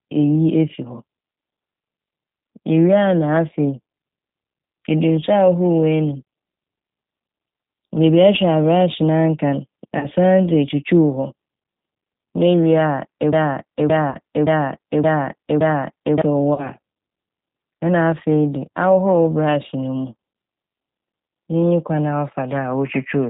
eeyi efi hɔ. Ewie a na afei ede nsu ahohor w'enum, beebi a ɛhwɛ a "brush" na annka n' asan dze etwutwuuw hɔ na ewie a tsew wo a na afei de ahohor wo "brush" ne mu, iyi nye kwan a wɔfa do twutwuuw